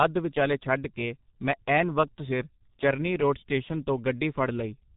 ਅਧ-ਵਿਚਾਲੇ ਛਡ ਕੇ ਮੈਂ ਐਨ ਵਕਤ ਸਿਰ ਚਰਨੀ ਰੋਡ ਸਟੇਸ਼ਨ ਤੋਂ ਗੱਡੀ ਫੜ ਲਈ.